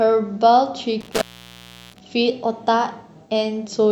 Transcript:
herbal chicken feet otah and Sayur